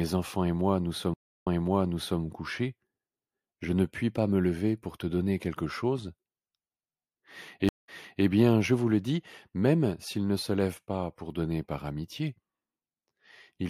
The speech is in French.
mes enfants et moi nous sommes couchés, je ne puis pas me lever pour te donner quelque chose, eh bien, je vous le dis, même s'il ne se lève pas pour donner par amitié, il